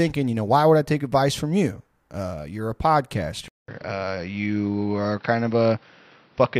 thinking, you know, why would I take advice from you? Uh, you're a podcaster. Uh, you are kind of a